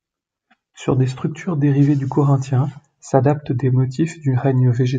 Sur des structures dérivées du corinthien s'adaptent des motifs du règne